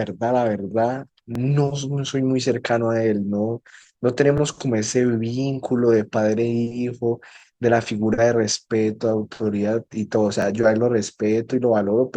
verdad, la verdad, no, s- no soy muy cercano a él, ¿no? No tenemos como ese vínculo de padre e hijo, de la figura de respeto, de autoridad y todo. O sea, yo a él lo respeto y lo valoro,